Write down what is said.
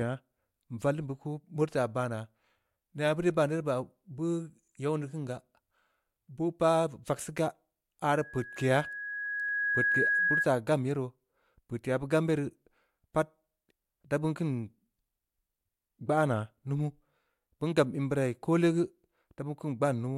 nvallin beu kuu. beuri taah baa naa, nena beurii baan ye rii, beu yawini keun gaa, beu paa vagsii gaa, aah rii peudkeya. peudke beurii taa gam ye roo. peudke beu gam ye roo, pat da beun keun gbaa naa. numu, beun gabn in beurai koole geu, da beun keun gban numu,